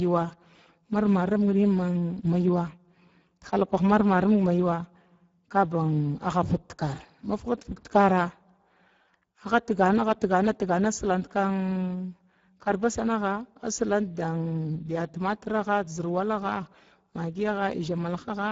yuwa ma rimaring nin mayuwa, ta ting tihalakwaha ma rima rimg ma yuwa kaban agga fit tiyiwa kara ma figit fig tikara agga tigana agga tigana kan kan albasanaga agga silant diya timaturaga dizir walaga maggiya əzdzamahaga